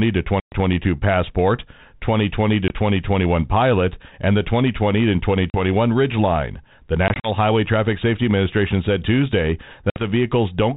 to 2022 Passport, 2020 to 2021 Pilot, and the 2020 and 2021 Ridgeline. The National Highway Traffic Safety Administration said Tuesday that the vehicles don't